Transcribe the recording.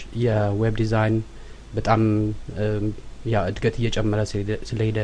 የዌብ ዲዛይን በጣም ያ እድገት እየጨመረ ስለሄደ